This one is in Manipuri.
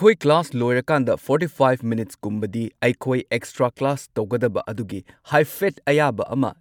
ꯑꯩꯈꯣꯏ ꯀ꯭ꯂꯥꯁ ꯂꯣꯏꯔꯀꯥꯟꯗ ꯐꯣꯔꯇꯤ ꯐꯥꯏꯚ ꯃꯤꯅꯠꯁꯀꯨꯝꯕꯗꯤ ꯑꯩꯈꯣꯏ ꯑꯦꯛꯁꯇ꯭ꯔꯥ ꯀ꯭ꯂꯥꯁ ꯇꯧꯒꯗꯕ ꯑꯗꯨꯒꯤ ꯍꯥꯏꯐꯦꯠ ꯑꯌꯥꯕ ꯑꯃ